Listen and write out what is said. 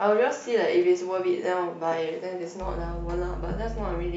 I'll just see like if it's worth it then I'll buy but if it's not then I won't lah but that's not